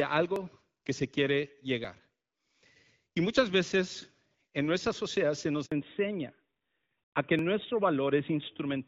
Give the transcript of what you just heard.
algo que se quiere llegar. Y muchas veces en nuestra sociedad se nos enseña a que nuestro valor es instrumental